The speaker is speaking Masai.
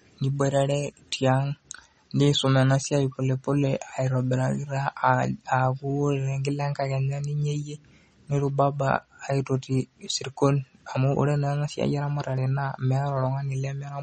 naboitare tiang nisum enasiai polepole aitobiraki taa aku ore kila enkakenya ninyeyie, nirubaba aitoti isirkon, amu ore naa enasiai eramatare naa meeta oltung'ani lemeramatisho